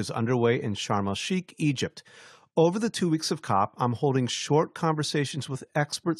is underway in Sharm el Sheikh, Egypt. Over the two weeks of COP, I'm holding short conversations with experts